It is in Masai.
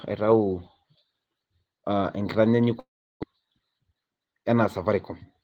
aitau, enkitanyaanyukoto anaa safaricom.